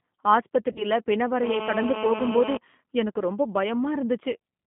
ஆஸ்பத்திரியில பிணவறையை கடந்து போகும் போது எனக்கு ரொம்ப பயமா இருந்துச்சு